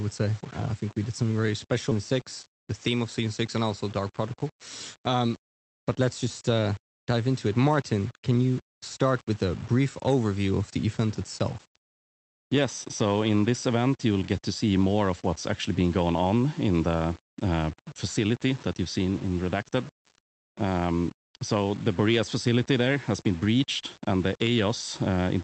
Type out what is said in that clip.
would say. Sure. Uh, I think we did something very special six, the theme of season six, and also Dark Protocol. Um, but let's just uh, dive into it. Martin, can you start with a brief overview of the event itself? Yes, so in this event, you'll get to see more of what's actually been going on in the uh, facility that you've seen in Redacted. Um, so the Boreas facility there has been breached, and the EOS, uh,